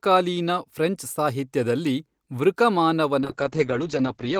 ಮಧ್ಯಕಾಲೀನ ಫ್ರೆಂಚ್ ಸಾಹಿತ್ಯದಲ್ಲಿ ವೃಕಮಾನವನ ಕಥೆಗಳು